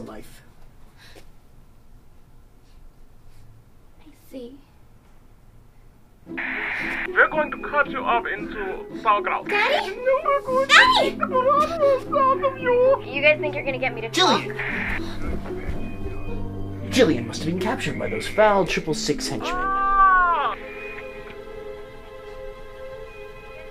life. see. We're going to cut you up into sauerkraut. Daddy? No, Daddy! Of you. you guys think you're gonna get me to Gillian! Talk? Gillian must have been captured by those foul triple six henchmen. Ah!